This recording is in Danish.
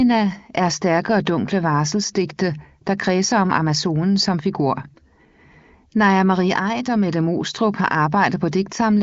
Omena er stærke og dunkle varselsdigte, der kredser om Amazonen som figur. Naja Marie Eid og Mette Mostrup har arbejdet på digtsamlingen